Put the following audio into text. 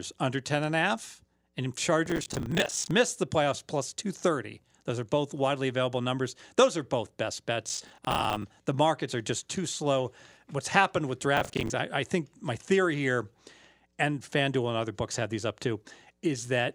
under 10 and a half and Chargers to miss. Miss the playoffs plus 230. Those are both widely available numbers. Those are both best bets. Um, the markets are just too slow. What's happened with DraftKings, I, I think my theory here, and FanDuel and other books have these up too, is that